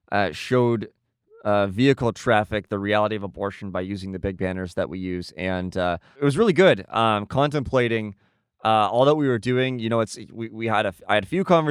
uh, showed uh, vehicle traffic the reality of abortion by using the big banners that we use, and uh, it was really good. Um, contemplating uh, all that we were doing, you know, it's we, we had a I had a few